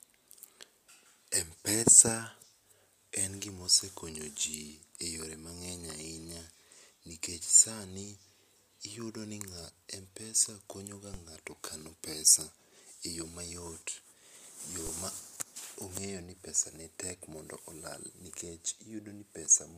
Mpesa en gi ma osekonyo ji e yore mang'eny ahinya nikech sani iyudo ka mpesa konyo ega ng'ato kano pesa e yo mayot yo ma ing'eyo ni tek mondo pesa olal nikech iyudo ni pesa no